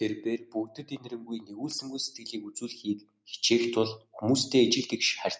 Тэр бээр бүгдэд энэрэнгүй, нигүүлсэнгүй сэтгэлийг үзүүлэхийг хичээх тул хүмүүстэй ижил тэгш